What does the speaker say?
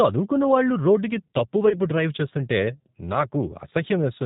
చదువుకున్నవాళ్ళు రోడ్డుకి తప్పువైపు డ్రైవ్ చేస్తుంటే నాకు అసహ్యం వేస్తుంది.